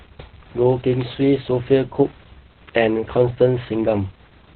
Goh Keng Swee Sophia Cooke and Constance Singam